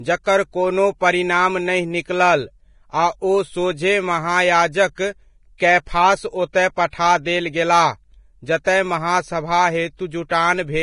जकर कोनो परिणाम नहि निकलल आ ओ सोझे महायाजक कैफास ओतय पठा देल गेलाह जतय महासभा हेतु जुटान